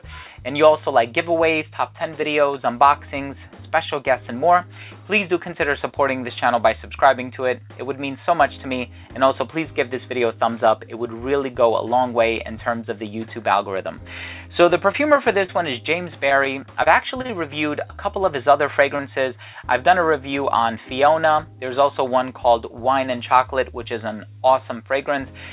and you also like giveaways, top 10 videos, unboxings, special guests and more, please do consider supporting this channel by subscribing to it. It would mean so much to me. And also please give this video a thumbs up. It would really go a long way in terms of the YouTube algorithm. So the perfumer for this one is James Barry. I've actually reviewed a couple of his other fragrances. I've done a review on Fiona. There's also one called Wine and Chocolate, which is an awesome fragrance.